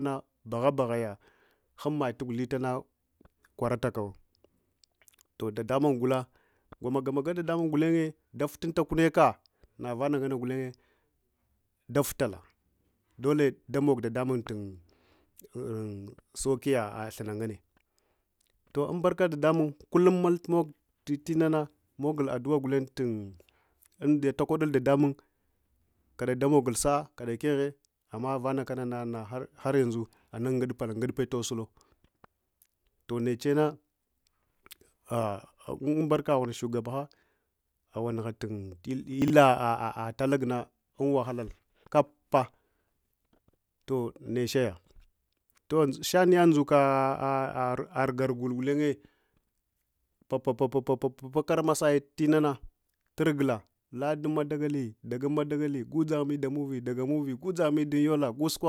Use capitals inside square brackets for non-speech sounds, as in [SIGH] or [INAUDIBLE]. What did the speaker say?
bahabahaya hum maya tugutha tawa kwaratabbkawa. Toh’ daɗamun gula gwama magamaga ɗaɗamun gulenye dafutunta kunneka, vana nganne gulenye ɗafutunta ɗaputula ɗole damok ɗaɗamun tu tukutun saukiya tuna nganne “toh” ambarka ɗaɗa mun kullumma tumogw tinana, mogul aɗɗu’a am ɗiya gulen tako ɗultil ɗaɗamun koɗamogul sa’a kaɗa ɗakehe amma vananakanana haryanzu anna unguɗpal ngu dpe tosulo toh neche [HESITATION] anbarkahun shura k kaabbah “toh” neche toh shamya iga [HESITATION] rugul gulenye papa pa karmas aye tinana turgula ladun madagali daga madagali gudzahami ɗun mubi daga mubi gudzahami ɗun yola guɗzaha